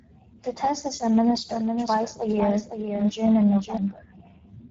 The test is administered twice a year in June and November.